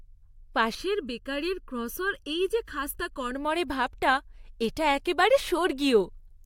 পাশের বেকারির ক্রোস্যাঁর এই যে খাস্তা কড়মড়ে ভাবটা, এটা একেবারে স্বর্গীয়!